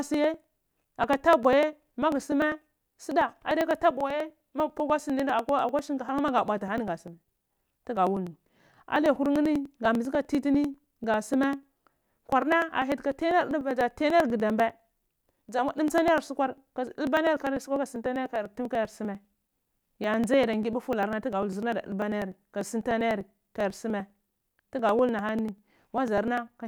ye a tabwaye soda mpua ka shinkafa ma ga bwati ahani agu sumai tugada wul alehor nkeh ni nha mbizi ka kitini ga soma nkwa nu ah mbigi ka hyeti katayer duve katakayar ghudam bhe ɗza muar ɗolba layer sukar ka dulba layer learif sufiarka dzi nti teayer suma ya ndr ada ngrrwe phalormani jirnani tugadala wule ada tulayar leayar sumai tuga haul ahanini wazarna ka